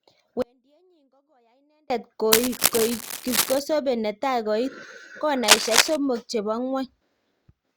inendet koikkipkosope netai koit konaisiek somok chebo ng'wony